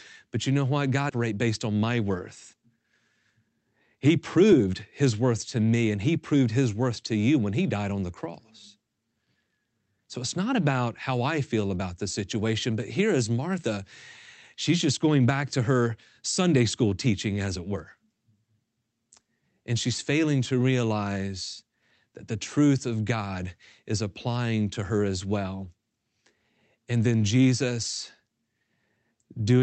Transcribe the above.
But you know what? God operate based on my worth. He proved his worth to me and he proved his worth to you when he died on the cross. So it's not about how I feel about the situation, but here is Martha. She's just going back to her Sunday school teaching, as it were. And she's failing to realize that the truth of God is applying to her as well. And then Jesus doing